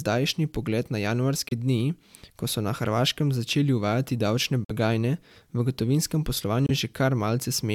zdajšnji pogled na januarske dni, ko so na Hrvaškem začeli uvajati davčne blagajne v gotovinskem poslovanju že kar malce